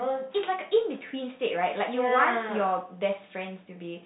is like a in between stage right like you want your best friend to be